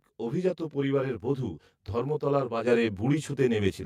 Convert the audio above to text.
অভিজাত পরিবারের বধূ ধর্মতলার বাজারে বুড়ি ছুঁতে নেমেছিলেন